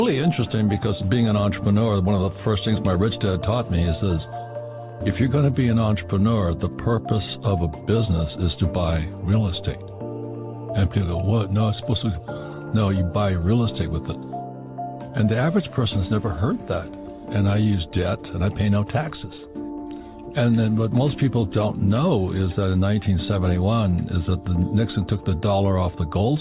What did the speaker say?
really interesting because being an entrepreneur, one of the first things my rich dad taught me is, is if you're going to be an entrepreneur, the purpose of a business is to buy real estate. And people go, what? No, it's supposed to, no, you buy real estate with it. And the average person has never heard that. And I use debt and I pay no taxes. And then what most people don't know is that in 1971 is that the Nixon took the dollar off the gold